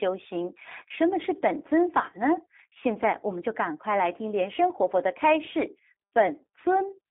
修行。什么是本尊法呢？现在我们就赶快来听莲生活佛的开示——本尊